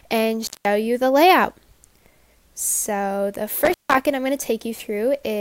and show you the layout. So the first pocket I'm going to take you through